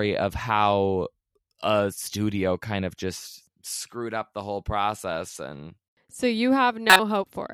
of how a studio kind of just screwed up the whole process and So you have no hope for